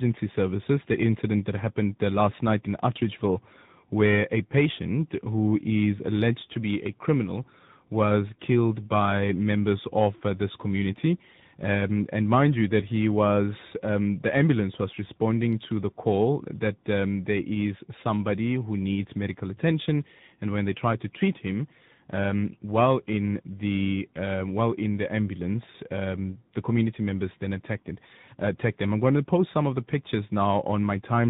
Services. The incident that happened uh, last night in Atteridgeville, where a patient who is alleged to be a criminal was killed by members of uh, this community. Um, and mind you, that he was, um, the ambulance was responding to the call that um, there is somebody who needs medical attention. And when they tried to treat him, um, while in the uh, while in the ambulance, um, the community members then attacked it, attacked them. I'm going to post some of the pictures now on my timeline,